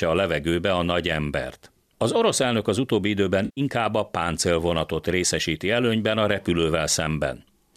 a levegőbe a nagy embert. Az orosz elnök az utóbbi időben inkább a páncélvonatot részesíti előnyben a repülővel szemben.